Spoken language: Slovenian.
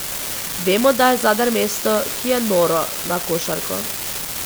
Vemo, da je Zadar mesto, ki je noro na košarko.